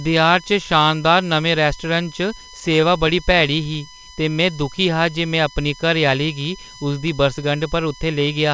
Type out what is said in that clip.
अदयार च शानदार नमें रैस्टोरैंट च सेवा बड़ी भैड़ी ही ते में दुखी हा जे में अपनी घरैआह्‌ली गी उसदी बरसगंढा पर उत्थै लेई गेआ